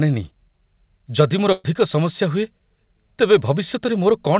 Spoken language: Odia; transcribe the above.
ଜାଣେନି, ଯଦି ମୋର ଅଧିକ ସମସ୍ୟା ହୁଏ, ତେବେ ଭବିଷ୍ୟତରେ ମୋ'ର କ'ଣ